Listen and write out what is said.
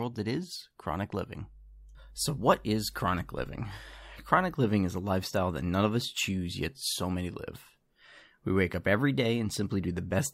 world that is chronic living. So, what is chronic living? Chronic living is a lifestyle that none of us choose, yet so many live. We wake up every day and simply do the best